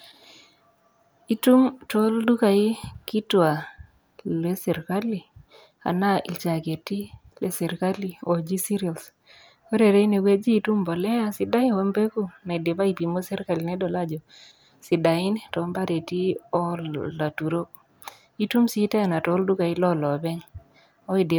itum tooldukai kituak le sirkali anaa ilchaketi le sirkali oji cereals. Ore teineweji itum impolea sidai naipimo sirkali nedol ajo sidain too mpareti oo laturok. Itum sii tooldukai loo loopeny oidipa